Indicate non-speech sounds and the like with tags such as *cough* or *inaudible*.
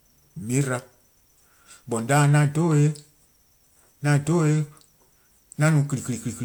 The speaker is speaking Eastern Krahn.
'ye-ih dba. :mor :on 'de 'an 'dhobo-' *hesitation* 'an no :kli :kli